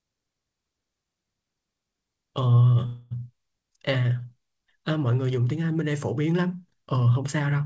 ờ à, à mọi người dùng tiếng Anh bên đây phổ biến lắm ờ không sao đâu